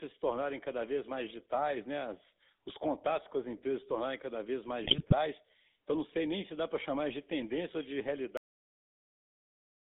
se tornarem cada vez mais digitais, né? As, os contatos com as empresas se tornarem cada vez mais digitais. Então, não sei nem se dá para chamar de tendência ou de realidade,